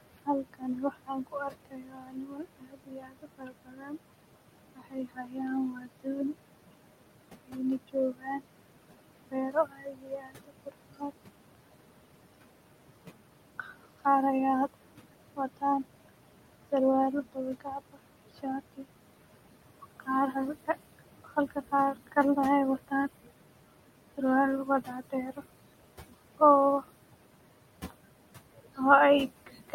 Halkani waxan kuu arkayo waa niman, aad iyo aad ufarabadhan waxay hayan waa don waxay nah jogaan bero aad iyo aad uqurxon, qar aya watan sarwalo dawo qab, shati halka qarka kale ay watan sawarwal luga derdero oo ay gagabiyen